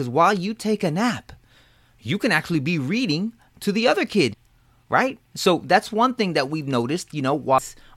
while you take a nap, you can actually be reading to the other kid, right? So that's one thing that we've noticed, you know, while kids